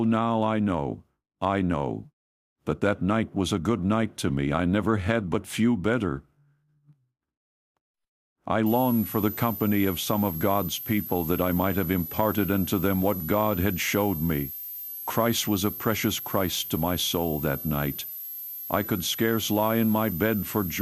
now I know, I know, But that night was a good night to me, I never had but few better. I longed for the company of some of God's people that I might have imparted unto them what God had showed me. Christ was a precious Christ to my soul that night. I could scarce lie in my bed for